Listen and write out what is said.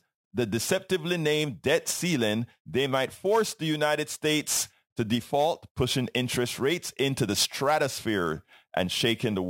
the deceptively named debt ceiling, they might force the United States to default, pushing interest rates into the stratosphere and shaking the